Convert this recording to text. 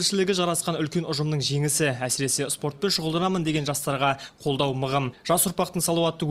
біршілігі жарасқан үлкен ұжымның жеңісі әсіресе спортпен шұғылданамын деген жастарға қолдау мығым жас ұрпақтың салауатты